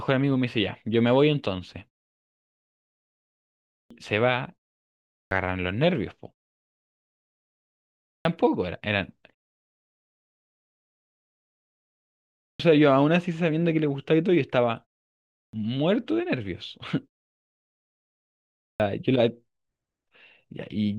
mejor amigo me dice, ya, yo me voy entonces. se va agarran los nervios, po. eran pocos, era- eran... sea, yo aún así sabiendo que le gustaba y todo, yo estaba, muerto de nervios. la, yo la, ya, y